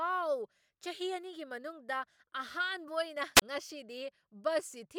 ꯋꯥꯎ, ꯆꯍꯤ ꯑꯅꯤꯒꯤ ꯃꯅꯨꯡꯗ ꯑꯍꯥꯟꯕ ꯑꯣꯏꯅ ꯉꯁꯤꯗꯤ ꯕꯁꯁꯤ